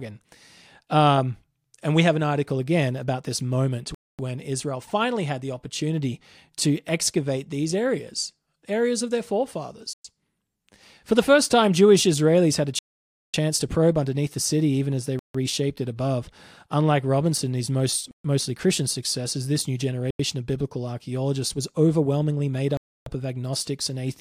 Um, and we have an article again about this moment when Israel finally had the opportunity to excavate these areas, areas of their forefathers. For the first time, Jewish Israelis had a chance to probe underneath the city even as they reshaped it above. Unlike Robinson, his most, mostly Christian successors, this new generation of biblical archaeologists was overwhelmingly made up of agnostics and